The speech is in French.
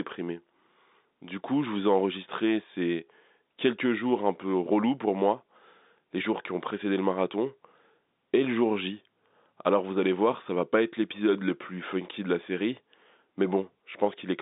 déprimer. Du coup, je vous ai enregistré ces quelques jours un peu relous pour moi, les jours qui ont précédé le marathon, et le jour J. Alors vous allez voir, ça va pas être l'épisode le plus funky de la série, mais bon, je pense qu'il est quand